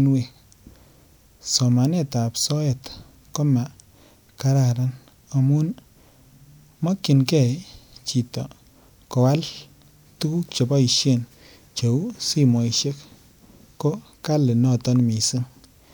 somanet ab ko makararan amun mokyingei chito koal tuguk Che kisominen cheu simoisiek